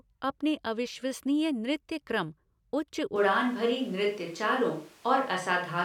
अपने अविश्वसनीय नृत्य क्रम, उच्च उड़ान भरी नृत्य चालों और असाधारण